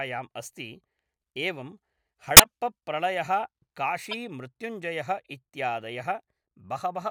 अस्ति एवं हडप्प प्रलयः काशी मृत्युञ्जयः इत्यादयः बहवः